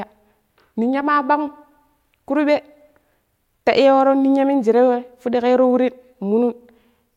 ninya ma bang'um kurɓe ta iya waron ninya minjire fudu ƙro wurin nmunun